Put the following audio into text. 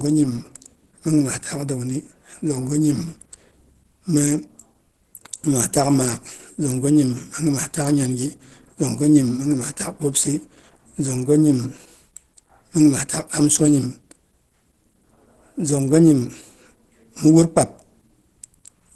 nyim mi nyimas taak dauni, zongo nyim mi nyimas taak maak, zongo nyim mi nyimas taak nyangi, zongo nyim mi nyimas taak bwopsi, zongo nyim mi nyimas taak amsonyim, zongo nyim mi wur kpap,